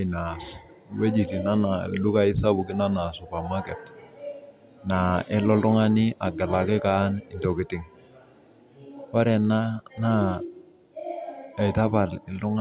na ldukai sapukin anaa supermarket na elo oltungani agelaki keon ntokitin ore ena na itapal